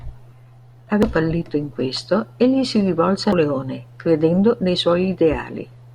Avendo fallito in questo, egli si rivolse a Napoleone, credendo nei suoi ideali.